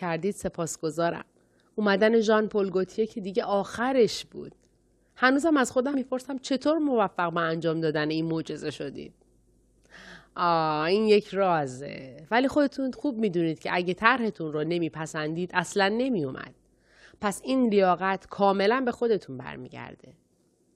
کردید سپاسگزارم. اومدن ژان پل گوتیه که دیگه آخرش بود. هنوزم از خودم میپرسم چطور موفق به انجام دادن این معجزه شدید. آ این یک رازه ولی خودتون خوب میدونید که اگه طرحتون رو نمیپسندید اصلا نمیومد پس این لیاقت کاملا به خودتون برمیگرده